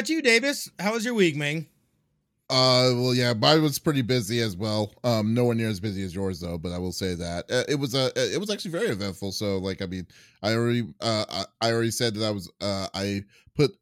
you, Davis? How was your week, Ming? Uh, well, yeah, mine was pretty busy as well. Um, nowhere near as busy as yours though, but I will say that uh, it was a uh, it was actually very eventful. So, like, I mean, I already uh I already said that I was uh I put